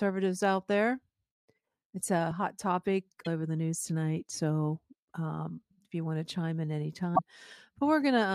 conservatives out there. It's a hot topic over the news tonight. So um, if you want to chime in anytime, But we're going to